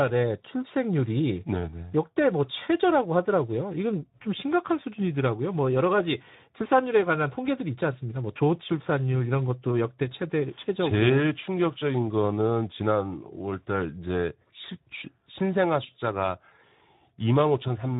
달에 출생률이 네네. 역대 뭐 최저라고 하더라고요. 이건 좀 심각한 수준이더라고요. 뭐 여러 가지 출산율에 관한 통계들이 있지 않습니까? 뭐 조출산율 이런 것도 역대 최대 최저고. 제일 충격적인 거는 지난 5월 달 이제 실, 신생아 숫자가